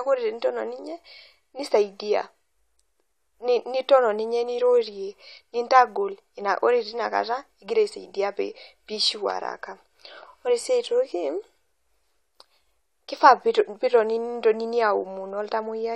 ore teniton oninye nisaidia niton oninye nirorie nintagol ore tina kata nigira aisaidia pee iishiu araka ore sii ai toki kifaa pee itonini aomon oltamuoyiai